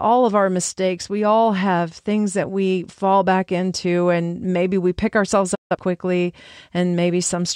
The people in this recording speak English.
all of our mistakes. We all have things that we fall back into, and maybe we pick ourselves up quickly, and maybe some